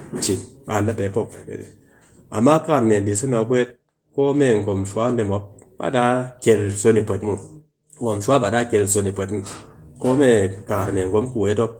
ji ɓe an na pe po amma kar mee bii so ni mop weet ko mee gwom shuwa dee mop ɓe daa kel so ni pwet muw. Gwom shuwa ba daa kel so ni pwet muw, ko mee kar mee gwom ku weet mop